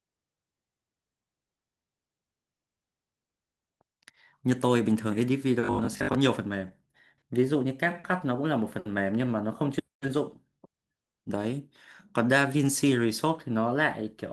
như tôi bình thường edit video nó sẽ có nhiều phần mềm ví dụ như CapCut nó cũng là một phần mềm nhưng mà nó không chuyên dụng đấy còn DaVinci Resolve thì nó lại kiểu